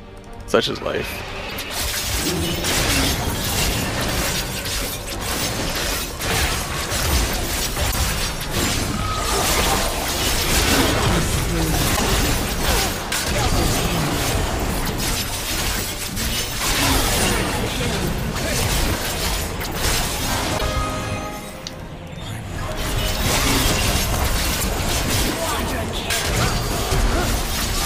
such is life.